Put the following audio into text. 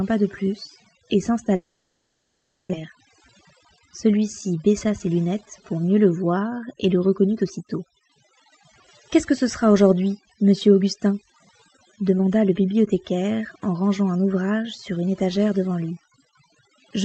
un pas de plus et s'installa bibliothécaire. Celui-ci baissa ses lunettes pour mieux le voir et le reconnut aussitôt. Qu'est-ce que ce sera aujourd'hui, monsieur Augustin demanda le bibliothécaire en rangeant un ouvrage sur une étagère devant lui. Je